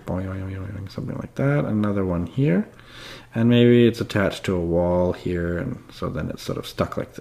something like that, another one here. And maybe it's attached to a wall here, and so then it's sort of stuck like